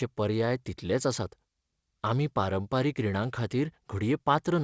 पर्याय तितलेच आसात! आमी पारंपारीक रीणांखातीर घडये पात्र